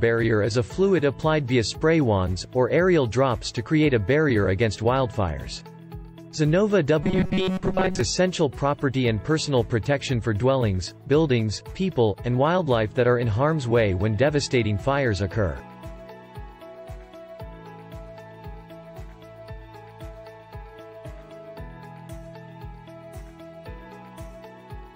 Barrier is a fluid applied via spray wands, or aerial drops to create a barrier against wildfires. Zenova WB provides essential property and personal protection for dwellings, buildings, people, and wildlife that are in harm's way when devastating fires occur.